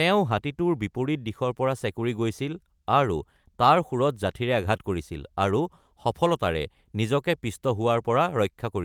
তেওঁ হাতীটোৰ বিৰুদ্ধে উঠিছিল আৰু ইয়াৰ শুঁড়ত যাঠীৰে আঘাত কৰিছিল, আৰু সফলতাৰে নিজকে থেঁতাল্‌ খোৱাৰ পৰা ৰক্ষা